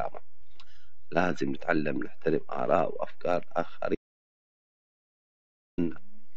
لازم نتعلم نحترم آراء وأفكار الآخرين عنا،